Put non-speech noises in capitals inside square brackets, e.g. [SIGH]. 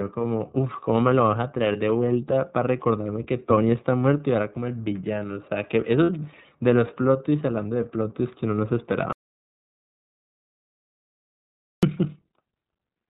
yo como, uff, ¿cómo me lo vas a traer de vuelta para recordarme que Tony está muerto y ahora como el villano? O sea, que eso es de los plot twists, hablando de plot twists que uno no se esperaba, [LAUGHS]